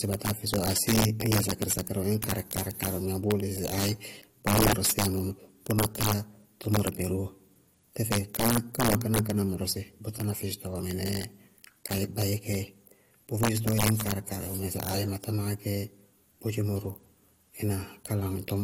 ba táa físɩ bɔɔ aséé ñ yɛ sakɩrɩ-sakɩrɩ bʋmɛ, ññ kaarɩ-kaarɩ bʋmɛ bʋʋ lɩ sɩ aayí bɔɔ ñ mɔrɔsíya mɔɔ bʋná tá tʋmʋrɛ mɛ ró bɔɔ. Tɛfɛ káná kálá ñŋ káná mɔrɔsíɩ, bʋ tána físɩtɔ bɔɔ, mɩnɛɛ kayɛ ba yɛ kɛɛ dzɛ. Bʋ físɩtɔɔ dzɛ ñ kaarɩ-kaarɩ bʋmɛ sɩ aayí matá maá gɛ kodzémɔ bɔɔ, ɩ náa? Káná